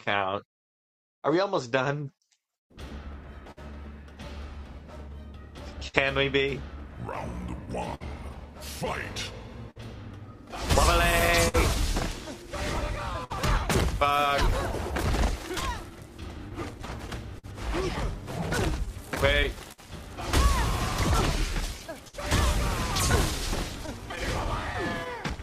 count. Are we almost done? Can we be? Round one. Fight. Bubbly! Fuck. Wait.